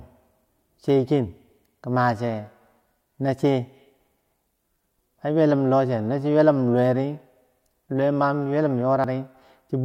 cheken kima che na che, an ywelum loh chew no chi ywelum luweri, luwe mam ywelum yorakri chi